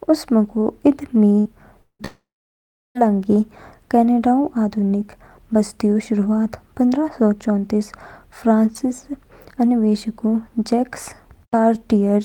उमसको इद मी हालांकि, कनाडाऊ आधुनिक बस्तीऊ शुरुआत पंद्रह सौ चौतीसऊ फ्रांसीसी अन्वेषक जैक्स कार्टियर